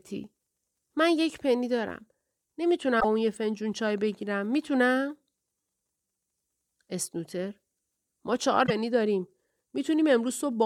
دورتی من یک پنی دارم نمیتونم اون یه فنجون چای بگیرم میتونم اسنوتر ما چهار پنی داریم میتونیم امروز صبح با